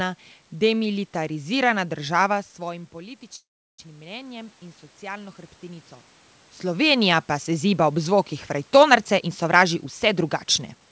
demilitarizirana država s svojim političnim mnenjem in socialno hrbtenico, Slovenija pa se ziba ob zvokih frajtonarce in sovraži vse drugačne.